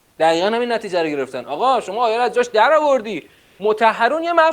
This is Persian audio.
دقیقا همین نتیجه رو گرفتن آقا شما آیه از جاش در آوردی متحرون یه